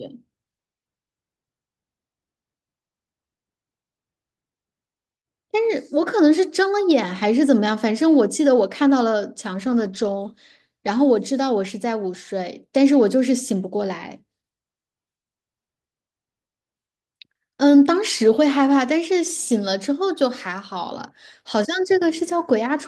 觉。但是我可能是睁了眼还是怎么样，反正我记得我看到了墙上的钟，然后我知道我是在午睡，但是我就是醒不过来。嗯，当时会害怕，但是醒了之后就还好了。好像这个是叫鬼压